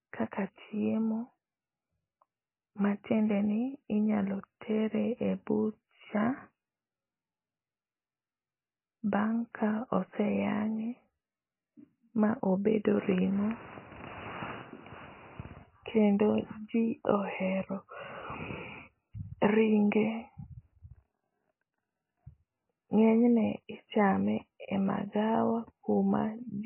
kaka chiemo, ma tiende ni inyalo tere e butcher, bang ka oseyang’e mobedo ring’o kendo ji ohero ringe. Ngeny ichame e magawa kuma